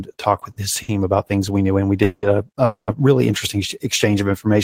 talk with his team about things we knew, and we did a, a really interesting exchange of information.